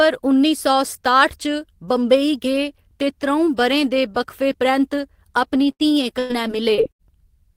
उन्नी सौ सताठ च बम्बई गे ते त्र'ऊं ब'रें दे वक्फे परैंत्त अपनी धियें कन्नै मिले।